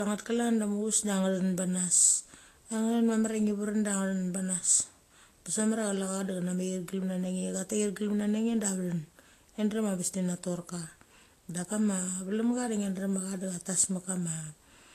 nget klan da muchaves da ngthin bethanas, nathin mamar ngi varin da angathan banas. A bes mamar cha chule cha da cha ngia mir glemna nge cha tair glem na nange da a vethin, ngia cha bes ti na torka. Da kama vlemga da ngia drem tha cha da cha tas mekama